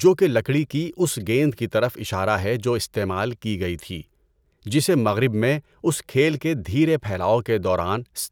جو کہ لکڑی کی اس گیند کی طرف اشارہ ہے جو استعمال کی گئی تھی، جسے مغرب میں اس کھیل کے دھیرے پھیلاؤ کے دوران